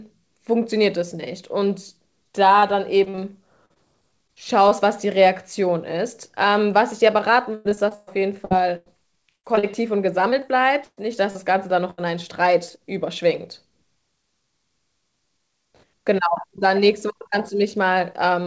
funktioniert es nicht. Und da dann eben schaust, was die Reaktion ist. Ähm, was ich dir aber raten würde, ist, dass du auf jeden Fall kollektiv und gesammelt bleibst, nicht, dass das Ganze dann noch in einen Streit überschwingt. Genau. Dann nächste Woche kannst du mich mal ähm,